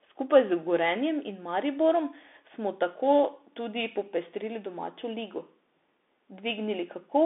Skupaj z Gorenjem in Mariborom smo tako tudi popestrili domačo ligo, dvignili